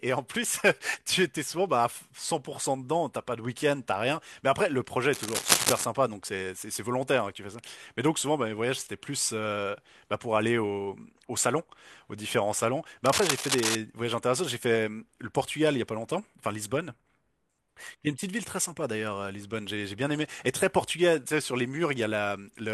et en plus, tu étais souvent bah à 100% dedans, t'as pas de week-end, t'as rien. Mais après, le projet est toujours super sympa, donc c'est c'est c'est volontaire hein, qui fait ça. Mais donc souvent, bah, mes voyages c'était plus euh, bah, pour aller au au salon, aux différents salons. Mais après, j'ai fait des voyages intéressants. J'ai fait euh, le Portugal il y a pas longtemps, enfin Lisbonne. Il y a une petite ville très sympa d'ailleurs, euh, Lisbonne, j'ai j'ai bien aimé. Et très portugais, tu sais, sur les murs, il y a la,